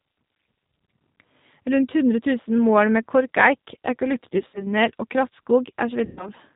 Rundt 100.000 mål med korkeik, eukalyptuslunder og krattskog er svidd av.